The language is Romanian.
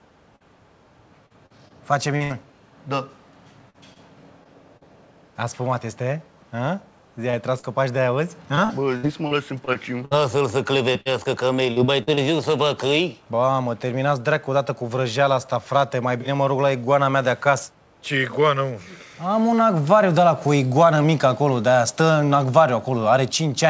Face minuni. Da. A sfumat este? A? Zi, ai tras copaci de aia auzi? A? Bă, zis mă lăs în pace. Lasă-l să clevetească cameliu, mai târziu să facă căi. Ba, mă, terminați dracu odată cu vrăjeala asta, frate. Mai bine mă rog la iguana mea de acasă. Ce iguana? mă? Am un acvariu de la cu iguana mică acolo, de aia stă în acvariu acolo, are 5